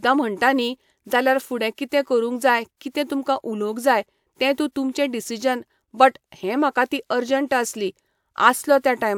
म्हणटा न्ही जाल्या फुडें कितें करूंक जाय कितें तुमकां उलोवंक जाय तें तुं तुमचे डिसिजन बट हे म्हाका ती अर्जंट आसली, आसलो त्या टायमार,